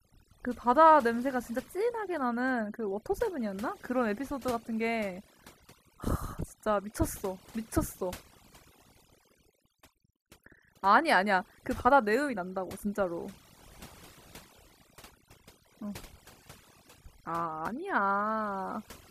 그 바다 냄새가 진짜 진하게 나는 그 워터세븐이었나? 그런 에피소드 같은 게 아, 진짜 미쳤어. 미쳤어. 아니, 아니야. 그 바다 내음이 난다고, 진짜로. 응. 아, 아니야.